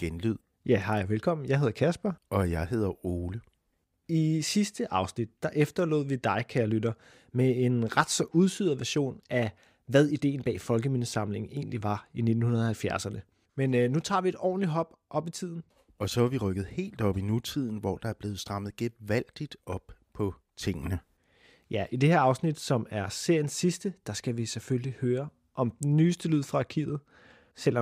Genlyd. Ja, hej og velkommen. Jeg hedder Kasper. Og jeg hedder Ole. I sidste afsnit, der efterlod vi dig, kære lytter, med en ret så udsyret version af, hvad ideen bag Folkemindesamlingen egentlig var i 1970'erne. Men øh, nu tager vi et ordentligt hop op i tiden. Og så er vi rykket helt op i nutiden, hvor der er blevet strammet gevaldigt op på tingene. Ja, i det her afsnit, som er seriens sidste, der skal vi selvfølgelig høre om den nyeste lyd fra arkivet – selvom